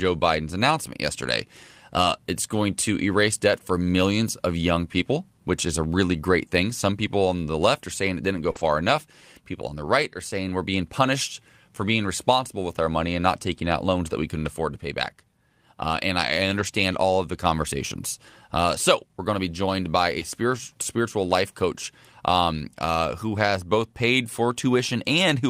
Joe Biden's announcement yesterday. Uh, it's going to erase debt for millions of young people, which is a really great thing. Some people on the left are saying it didn't go far enough. People on the right are saying we're being punished for being responsible with our money and not taking out loans that we couldn't afford to pay back uh, and I understand all of the conversations. Uh, so we're going to be joined by a spirit, spiritual life coach um, uh, who has both paid for tuition and who